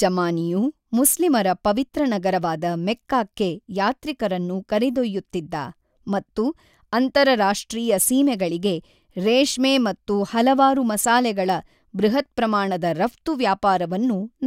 ಮುಸ್ಲಿಮರ ಪವಿತ್ರ ನಗರವಾದ ಮೆಕ್ಕಾಕ್ಕೆ ಯಾತ್ರಿಕರನ್ನು ಕರೆದೊಯ್ಯುತ್ತಿದ್ದ ಮತ್ತು ಅಂತರರಾಷ್ಟ್ರೀಯ ಸೀಮೆಗಳಿಗೆ ರೇಷ್ಮೆ ಮತ್ತು ಹಲವಾರು ಮಸಾಲೆಗಳ ಬೃಹತ್ಪ್ರಮಾಣದ ರಫ್ತು ವ್ಯಾಪಾರವನ್ನು